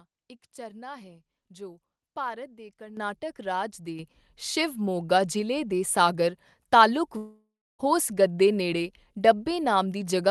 ਇੱਕ ਝਰਨਾ ਹੈ ਜੋ ਭਾਰਤ ਦੇ ਕਰਨਾਟਕ ਰਾਜ ਦੇ ਸ਼ਿਵਮੋਗਾ ਜ਼ਿਲ੍ਹੇ ਦੇ ਸਾਗਰ ਤਾਲੁਕ ਹੋਸਗੱਦੇ ਨੇੜੇ ਡੱਬੇ ਨਾਮ ਦੀ ਜਗ੍ਹਾ